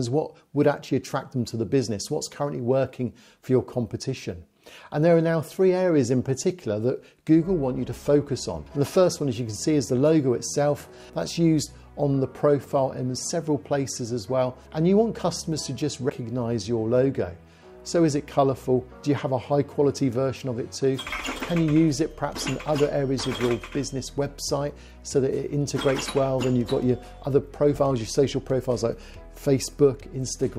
what would actually attract them to the business? What's currently working for your competition? And there are now three areas in particular that Google want you to focus on. And the first one, as you can see, is the logo itself. That's used on the profile in several places as well. And you want customers to just recognize your logo. So is it colourful? Do you have a high quality version of it too? Can you use it perhaps in other areas of your business website so that it integrates well? Then you've got your other profiles, your social profiles like Facebook, Instagram,